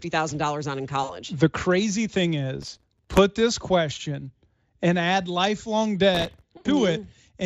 $50,000 on in college. The crazy thing is, put this question and add lifelong debt mm-hmm. it